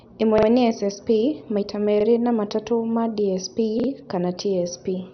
ĩmwe nĩ SSP, maita merĩ na matatũ ma DSP kana TSP